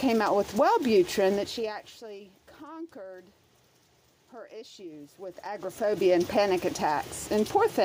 came out with Wellbutrin that she actually conquered her issues with agoraphobia and panic attacks. And poor